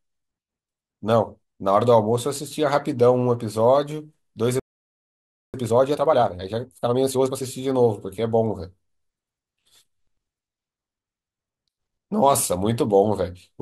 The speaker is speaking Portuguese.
Não, na hora do almoço eu assistia rapidão um episódio, dois episódios e ia trabalhar, velho. Aí já ficava meio ansioso pra assistir de novo, porque é bom, velho. Nossa, muito bom, velho.